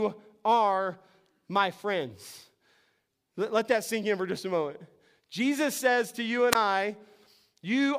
are my friends. Let, let that sink in for just a moment. Jesus says to you and I, You